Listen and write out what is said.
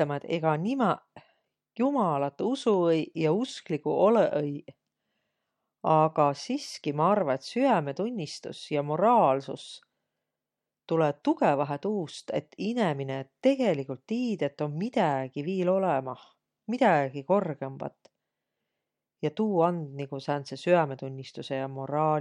et ega nimäq jumalat usu õiq ja uskliguq olõ-õiq. Aga siski, ma arva, et süämetunnistus ja moraalsus tulõ tugõvahe tuust, et inemine tegeligult tiid, et om midägi viil olõmah, midägi korgõmbat. Ja tuu and nigu sääntse süämetunnistusõ ja moraali